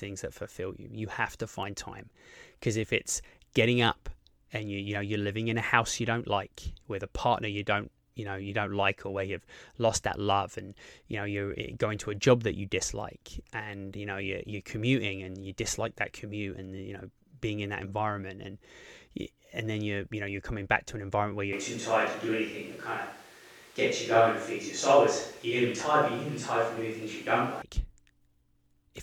things that fulfill you. You have to find time because if it's getting up and you you know you're living in a house you don't like with a partner you don't you know you don't like or where you've lost that love and you know you're eh, going to a job that you dislike and you know you're, you're commuting and you dislike that commute and you know being in that environment and and then you're you know you're coming back to an environment where you're too tired to do anything that kind of gets you going and feeds your soul is you're going to be tired but you're going to be tired from doing things you don't like if